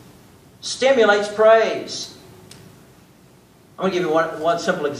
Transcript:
Stimulates praise. I'm going to give you one, one simple